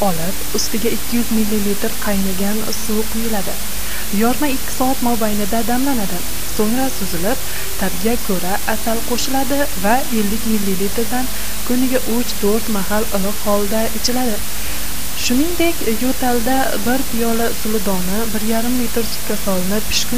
olib ustiga 200 ml qaynagan suv quyiladi yorma 2 soat mobaynida damlanadi so'ngra suzilib tabga ko'ra asal qo'shiladi va ellik millilitrdan kuniga 3-4 mahal iliq holda ichiladi shuningdek yo'talda bir piyola bir 1,5 litr sutga solinib pishguncha